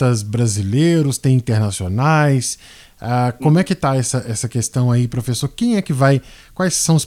brasileiros, tem internacionais. Ah, como é que está essa, essa questão aí, professor? Quem é que vai? Quais são os